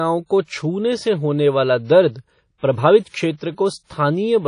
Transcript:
को छूने से होने वाला दर्द प्रभावित क्षेत्र को स्थानीय